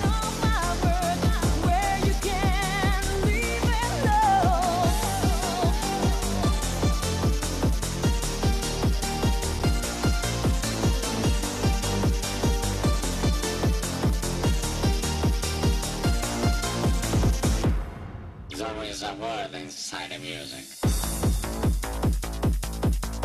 world inside of music.